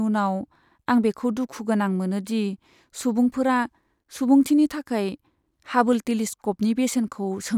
उनाव, आं बेखौ दुखु गोनां मोनो दि सुबुंफोरा सुबुंथिनि थाखाय हाबोल टेलिस्क'पनि बेसेनखौ